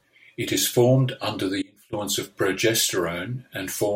It is formed under the influence of progesterone and forms